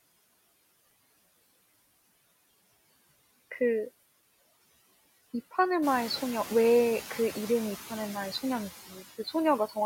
그 이파네마의 소녀, 왜 그 이름이 이파네마의 소녀인지, 그 소녀가 정확히